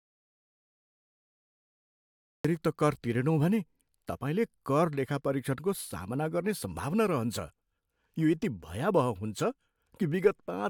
अतिरिक्त कर तिरेनौँ भने तपाईँले कर लेखापरीक्षणको सामना गर्ने सम्भावना रहन्छ। यो यति भयावह हुन्छ कि विगत पाँच